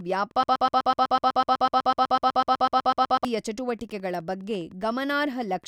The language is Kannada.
ವ್ಯಾಪಾರ ಚಟುವಟಿಕೆಗಳ ಬಗ್ಗೆ ಗಮನಾರ್ಹ